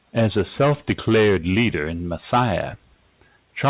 As a self-declared leader and messiah,